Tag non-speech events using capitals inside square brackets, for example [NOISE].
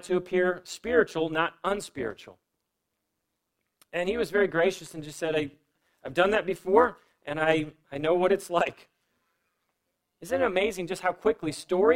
to appear spiritual, not unspiritual. And he was very gracious and just said, I, I've done that before and I, I know what it's [LAUGHS] like. Isn't it amazing just how quickly stories